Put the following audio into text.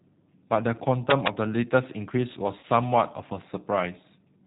but the quantum of the latest increase was somewhat of a surprise